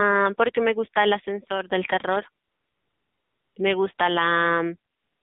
porque me gusta el ascensor del terror. Me gusta la,